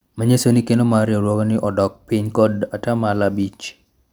manyiso ni keno mar riwruok odok piny kod atamalo abich